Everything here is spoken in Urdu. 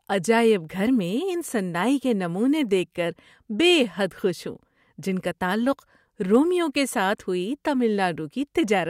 عجائب گھر میں ان صناعی کے نمونے دیکھ کر بے حد خوش ہوں جن کا تعلق رومیوں کے ساتھ ہوئی تمل ناڈو کی تجارت